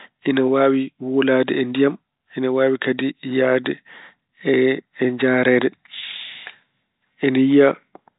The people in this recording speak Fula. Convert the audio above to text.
Ine waawi wulaade e ndiyam. Ina waawi kadi yahde e njareende. Ena yiya